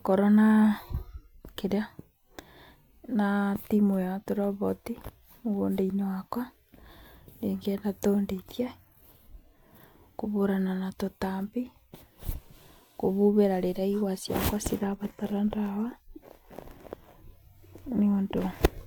Ingĩkorwo na kĩrĩa na timu ĩo ya tũroboti mũgũnda-inĩ wakwa, notũndeithie kũhũrana na tũtambi, kũhuhĩra rĩrĩa igwa ciakwa cirabatara ndawa